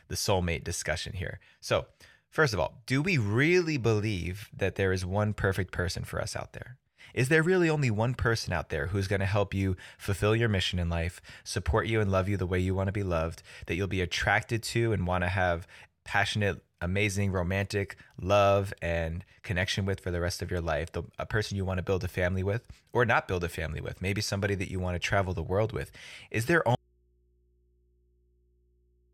the soulmate discussion here. So, first of all, do we really believe that there is one perfect person for us out there? Is there really only one person out there who's going to help you fulfill your mission in life, support you and love you the way you want to be loved, that you'll be attracted to and want to have passionate, amazing, romantic love and connection with for the rest of your life, the, a person you want to build a family with or not build a family with, maybe somebody that you want to travel the world with. Is there only